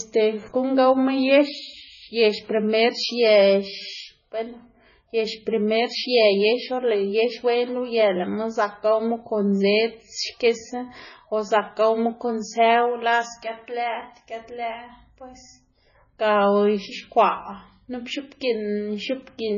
este, xkuꞌn gowma yex, yex primer xië bueno yex primer xië yex, or lëꞌ yex wenla uyë lëꞌma zak gowmu kon zëd, xkisa, o zak gowmu kon zëw las giat lë', giat lëꞌ pues, ga o ix̱uxkwaꞌ nup x̱ubgiꞌn, x̱ubgiꞌn